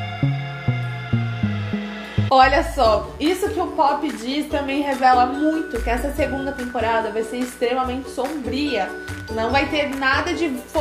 Olha só, isso que o Pop diz também revela muito que essa segunda temporada vai ser extremamente sombria. Não vai ter nada de